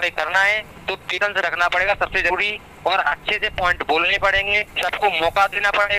करना है तो पेशेंस रखना पड़ेगा सबसे जरूरी और अच्छे से पॉइंट बोलने पड़ेंगे सबको मौका देना पड़ेगा